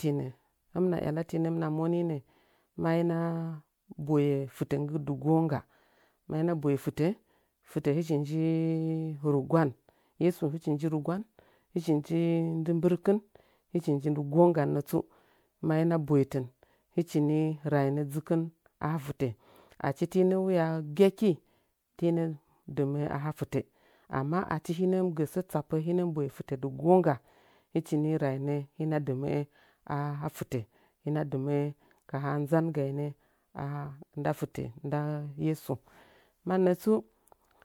hɨmɨna moninɗ maina boye fite ndɨ dɨ gonga mai na boye fɨtə fɨtə hɨchi njirɨgwan yeso hɨchi nji rɨgwan ndɨ mbɨrkɨn hɨchi nji ndɨ gonga nətsu maina boitɨn hɨchini rainə dzɨkɨn a ha fɨtə achi tina uya gi aki tinə dɨməə a ha fitə acchi tina uya gi aki tinə dɨməə a ha fɨtə ama achi hinəm gə sə tsapəhinəm boye fitə dɨ gonga hɨchini rainə hɨna dɨməə aha fitə hɨna dɨməə kaha nzongainə aha nda fɨto nda yeso mannə tsu